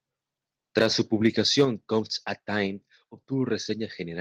Tras su publicación, "Comes a Time" obtuvo reseñas